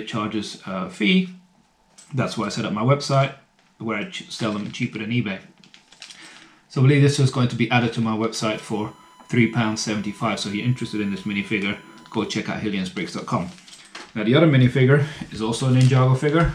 charges a fee. That's why I set up my website where I sell them cheaper than eBay. So I believe this is going to be added to my website for £3.75. So if you're interested in this minifigure, go check out hilliansbricks.com. Now the other minifigure is also a Ninjago figure.